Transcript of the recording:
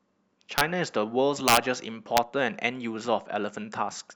China is the world's largest importer and end user of elephant tusks